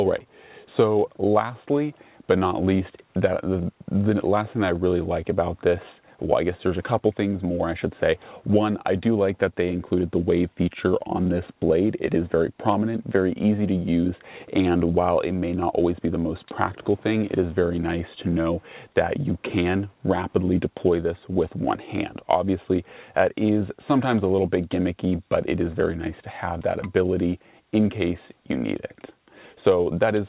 right, so lastly, but not least, that the, the last thing I really like about this well, I guess there's a couple things more I should say. One, I do like that they included the wave feature on this blade. It is very prominent, very easy to use, and while it may not always be the most practical thing, it is very nice to know that you can rapidly deploy this with one hand. Obviously, that is sometimes a little bit gimmicky, but it is very nice to have that ability in case you need it. So that is